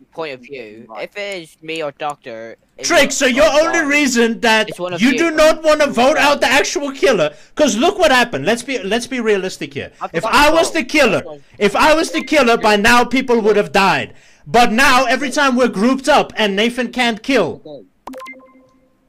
point of view, if it is me or Doctor. Trick. So your only reason that you do not want to vote out the actual killer, because look what happened. Let's be let's be realistic here. If I was the killer, if I was the killer, by now people would have died. But now every time we're grouped up and Nathan can't kill.